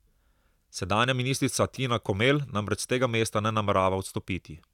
Sedanja ministrica Tina Komel namreč s tega mesta ne namerava odstopiti.